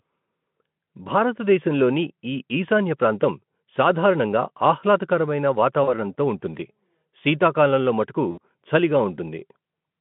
భారతదేశంలోని ఈ ఈశాన్య ప్రాంతం సాధారణంగా ఆహ్లాదకరమైన వాతావరణంతో ఉంటుంది, శీతాకాలంలో మట్టుకు చలిగా ఉంటుంది.